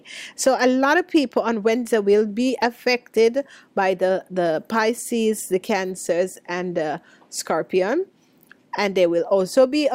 So a lot of people on Wednesday will be affected by the, the Pisces, the Cancers, and the Scorpion and they will also be